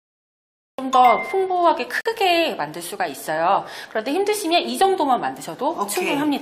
좀더 풍부하게 크게 만들 수가 있어요. 그런데 힘드시면 이 정도만 만드셔도 오케이. 충분합니다.